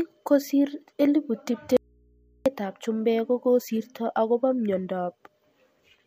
kosir 20000 emet ab chumbek kokosirto akobo mnyondo ab